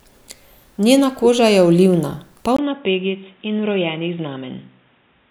Njena koža je olivna, polna pegic in vrojenih znamenj.